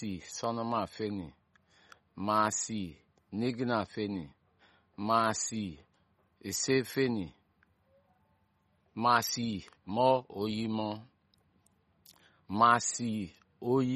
sii sonoma-feni, maa sii nigina-feni, maa sii ise-feni, maa sii mọ oyi mọ, maa sii